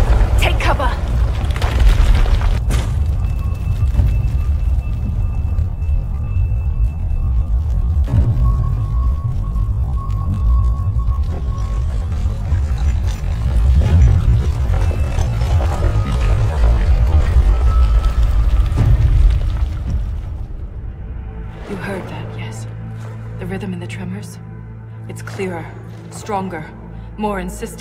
rhythm in the tremors? It's clearer, stronger, more insistent.